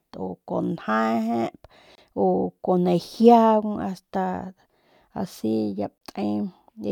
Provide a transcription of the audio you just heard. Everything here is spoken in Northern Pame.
bu kuajau stanejep u kun ejiaung asta asi ya te ya